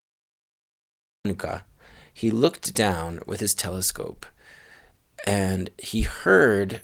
Hanukkah, he looked down with his telescope and he heard